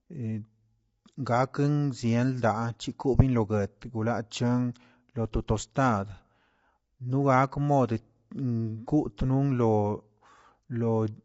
gakə zieldaa chikon biloguet wlaꞌchan lo to tostad no gak modə kutꞌ nonlo lo-